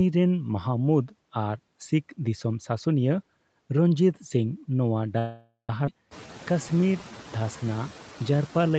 ᱨᱮᱱ ᱢᱟᱦᱚᱢᱩᱫᱽ ᱟᱨ ᱥᱤᱠᱷ ᱫᱤᱥᱚᱢ ᱥᱟᱥᱚᱱᱤᱭᱟᱹ ᱨᱚᱧᱡᱤᱛ ᱥᱤᱝ ᱱᱚᱣᱟ ᱰᱟᱦᱟᱨ ᱠᱟᱥᱢᱤᱨ ᱫᱷᱟᱥᱱᱟ ᱡᱟᱨᱯᱟ